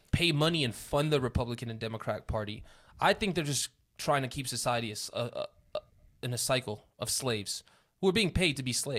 pay money and fund the Republican and Democrat Party. I think they're just trying to keep society a, a, a, in a cycle of slaves who are being paid to be slaves.